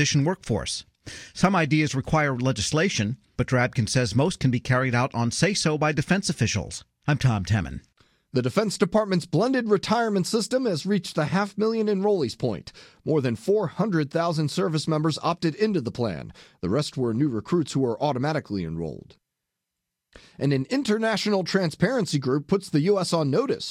workforce. Some ideas require legislation, but Drabkin says most can be carried out on say so by defense officials. I'm Tom Temin. The Defense Department's blended retirement system has reached the half million enrollees point. More than 400,000 service members opted into the plan. The rest were new recruits who were automatically enrolled. And an international transparency group puts the U.S. on notice